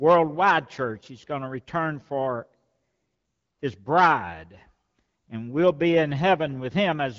worldwide church. He's going to return for his bride and we'll be in heaven with him as